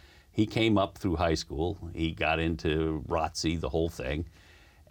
He came up through high school. He got into ROTC, the whole thing,